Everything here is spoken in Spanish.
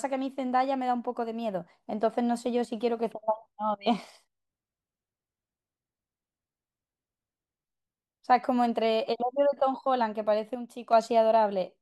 es que a mí Zendaya me da un poco de miedo. Entonces, no sé yo si quiero que Zendaya me odie. O sea, es como entre el odio de Tom Holland, que parece un chico así adorable,